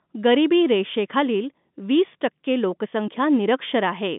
गरीबी रेषेखालील वीस टक्के लोकसंख्या निरक्षर आहे.